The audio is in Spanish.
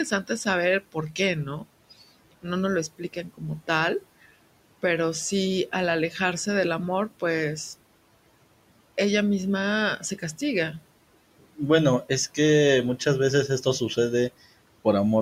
interesante saber por qué, ¿no? No nos lo explican como tal, pero sí al alejarse del amor, pues ella misma se castiga. Bueno, es que muchas veces esto sucede por amor